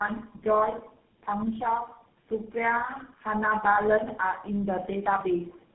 Joyce Pan Shou Suppiah Dhanabalan are in the database